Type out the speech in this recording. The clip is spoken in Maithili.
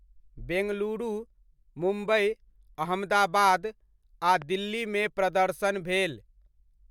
बेंगलुरु, मुम्बइ, अहमदाबाद आ दिल्लीमे प्रदर्शन भेल।